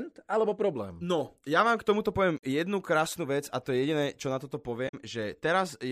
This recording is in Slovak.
trend alebo problém? No, ja vám k tomuto poviem jednu krásnu vec a to je jediné, čo na toto poviem, že teraz